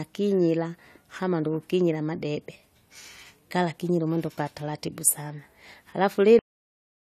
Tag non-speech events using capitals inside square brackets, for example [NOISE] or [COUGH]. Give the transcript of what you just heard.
nakinyira, kama ndoukinyira amadebe. [NOISE] Kala kinyira umwendo gwa taratibu sana. Halafu lila